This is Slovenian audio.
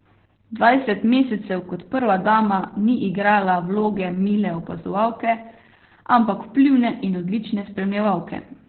Dvajset mesecev kot prva dama ni igrala vloge mile opazovalke, ampak vplivne in odlične spremljevalke.